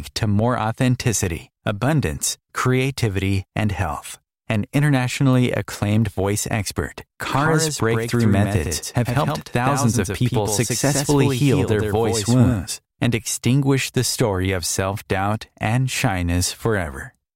to more authenticity, abundance, creativity, and health. An internationally acclaimed voice expert, Kara's breakthrough methods have helped thousands of people successfully heal their voice wounds and extinguish the story of self doubt and shyness forever.